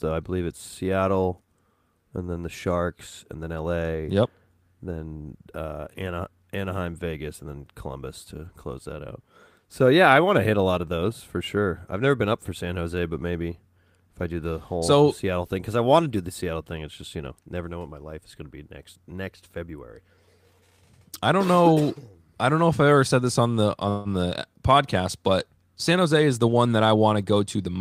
though. I believe it's Seattle, and then the Sharks, and then L.A. Yep. Then uh, Ana- Anaheim, Vegas, and then Columbus to close that out. So, yeah, I want to hit a lot of those for sure. I've never been up for San Jose, but maybe if I do the whole so, Seattle thing, because I want to do the Seattle thing. It's just, you know, never know what my life is going to be next next February. I don't know. I don't know if I ever said this on the on the podcast, but San Jose is the one that I want to go to the